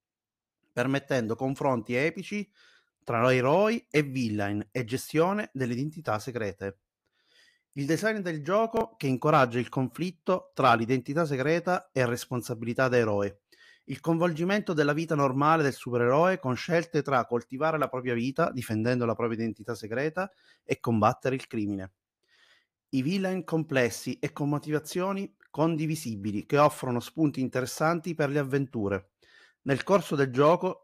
permettendo confronti epici tra eroi e villain e gestione delle identità segrete. Il design del gioco che incoraggia il conflitto tra l'identità segreta e responsabilità da eroe. Il coinvolgimento della vita normale del supereroe con scelte tra coltivare la propria vita difendendo la propria identità segreta e combattere il crimine. I villain complessi e con motivazioni condivisibili che offrono spunti interessanti per le avventure. Nel corso del gioco